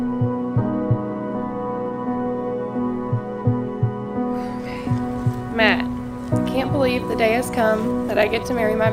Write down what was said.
Matt. Can't believe the day has come that I get to marry my